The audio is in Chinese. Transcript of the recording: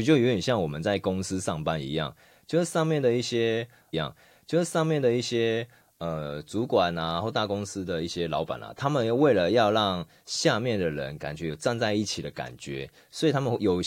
就有点像我们在公司上班一样，就是上面的一些呃主管啊，或大公司的一些老板啊，他们为了要让下面的人感觉有站在一起的感觉，所以他们有